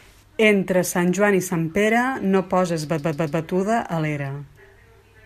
Entre Sant Joan i Sant Pere, no poses batuda a l'era.